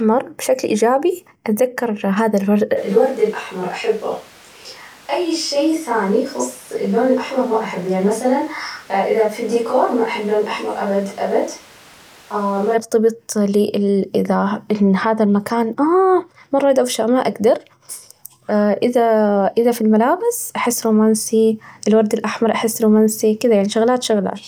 بشكل إيجابي، أتذكر هذا الور الورد الأحمر أحبه، أي شي ثاني يخص اللون الأحمر ما أحب، يعني مثلاً إذا في الديكور ما أحب لون الأحمر أبد أبد، ما يرتبط لي ال إذا إن هذا المكان، مرة دوشة ما أجدر ، إذا في الملابس أحس رومانسي، الورد الأحمر أحس رومانسي ،كده يعني شغلات شغلات.